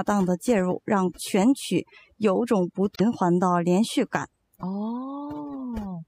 当的介入，让全曲有种不循环的连续感。哦。